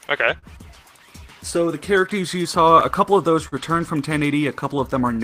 Okay. So the characters you saw, a couple of those return from 1080, a couple of them are